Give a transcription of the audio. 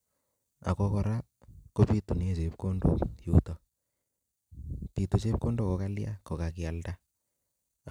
ako kora kobitune chepkondok yutok, bitu chepkondok ko kalya? kokakialda.